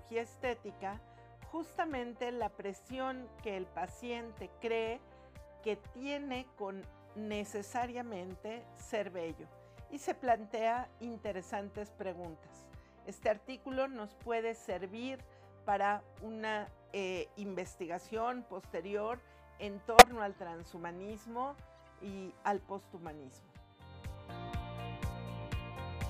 estética, justamente la presión que el paciente cree que tiene con necesariamente ser bello y se plantea interesantes preguntas. Este artículo nos puede servir para una eh, investigación posterior en torno al transhumanismo y al posthumanismo.